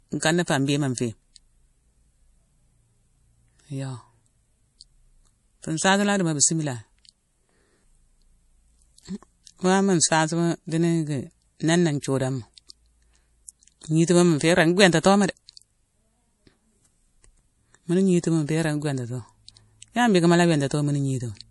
nkana fa mbiima nfééme. Yo, fu nsaasi la dimo bisimilaye. wama mu nsaasima di ni yicki néne njthiuda mo, ngnitima, mu fé ringi gwintatomi dé. Mune ngiti mune mu fé ringi gwintatomi. Ya la mbhiiké mu la wintato mune ngniti mune?